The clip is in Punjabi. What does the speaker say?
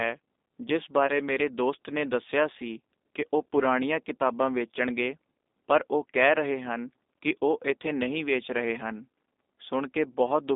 ਹੈ ਜਿਸ ਬਾਰੇ ਮੇਰੇ ਦੋਸਤ ਨੇ ਦੱਸਿਆ ਸੀ ਕਿ ਉਹ ਪੁਰਾਣੀਆਂ ਕਿਤਾਬਾਂ ਵੇਚਣਗੇ ਪਰ ਉਹ ਕਹਿ ਰਹੇ ਹਨ ਕਿ ਉਹ ਇੱਥੇ ਨਹੀਂ ਵੇਚ ਰਹੇ ਹਨ। ਸੁਣ ਕੇ ਬਹੁਤ